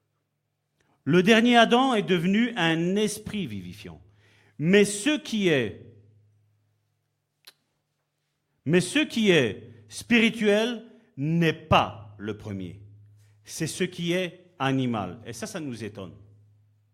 Le dernier Adam est devenu un esprit vivifiant, mais ce qui est mais ce qui est spirituel n'est pas le premier. C'est ce qui est animal. Et ça, ça nous étonne.